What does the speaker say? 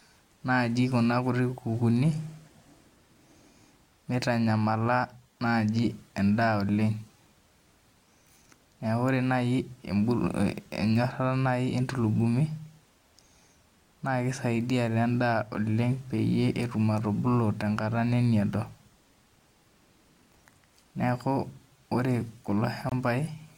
ngukukuni mitanyamala endaa oleng oree enyorata entulugumii naa kisaidia endaa oleng peyiee ebuluu tenkataa nemiado